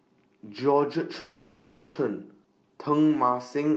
Georgette Chen Teng Mah Seng